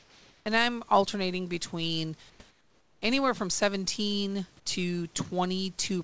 and I'm alternating between anywhere from 17 to 22%